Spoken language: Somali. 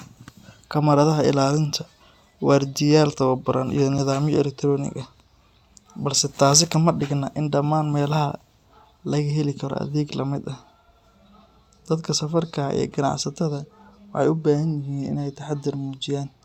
kamaradaha ilaalinta, waardiyayaal tababaran iyo nidaamyo elektaroonig ah, balse taasi kama dhigna in dhammaan meelaha laga heli karo adeeg la mid ah. Dadka safarka ah iyo ganacsatada waxay u baahan yihiin inay taxaddar muujiyaan,